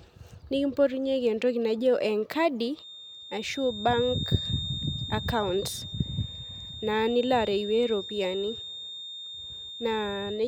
nikimpotunyieki entoki naijo enkadi ashu bank accounts naa nilo arewie iropiani naa